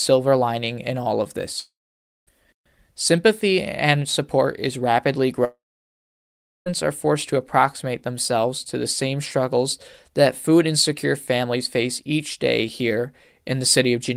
silver lining in all of this. Sympathy and support is rapidly growing, residents are forced to approximate themselves to the same struggles that food insecure families face each day here in the city of